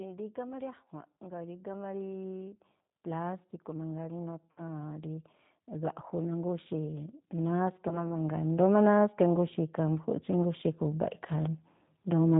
rígá má rí a̱jua̱nꞌ, jngáa̱ rígá má rí plásti̱ku̱ mangaa rí nutháa̱n rí ga̱ꞌju, nangúxi̱ náska mangaa, i̱ndóó má náska ingúxi̱ ikhaa mbu̱júúꞌ tsíngúxi̱ ju̱ba̱ꞌ ikhaa. I̱ndóó má